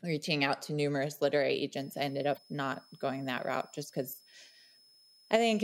reaching out to numerous literary agents. I ended up not going that route just because I think